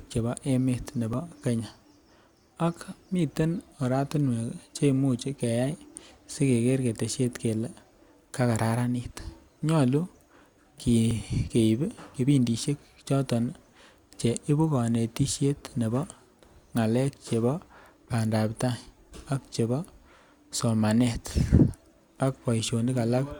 chebo emet nebo Kenya. Ak miten oratumwek cheimuch keyai sikeker keteshet kele kararanit, nyolu keibi kipindishek choton nii cheibu konetishet nebo ngalek chebo pandap tai sk chebo somanet ak boishonik alak